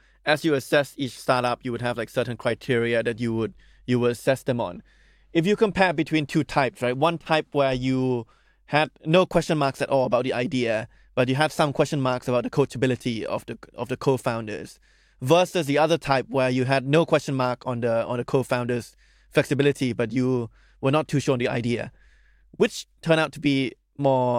as you assess each startup, you would have like certain criteria that you would you would assess them on. If you compare between two types, right, one type where you had no question marks at all about the idea, but you had some question marks about the coachability of the of the co-founders, versus the other type where you had no question mark on the on the co-founders' flexibility, but you were not too sure on the idea which turn out to be more